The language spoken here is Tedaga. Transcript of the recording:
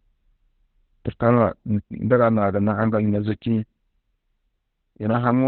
turkanu-ã nduganã gunna aŋgal numa zûčuni. Yina haŋũwã